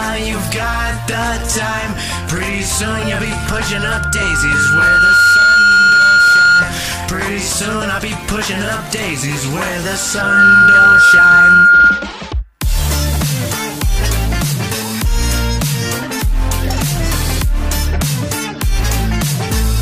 while you've got the time. Pretty soon you'll be pushing up daisies where the sun don't shine. Pretty soon I'll be pushing up daisies where the sun don't shine.